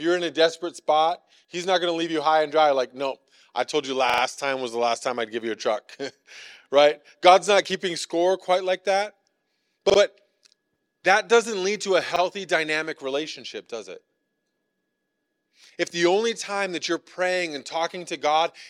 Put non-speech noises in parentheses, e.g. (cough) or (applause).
you're in a desperate spot, he's not going to leave you high and dry like, "Nope, I told you last time was the last time I'd give you a truck." (laughs) right? God's not keeping score quite like that. But that doesn't lead to a healthy dynamic relationship, does it? If the only time that you're praying and talking to God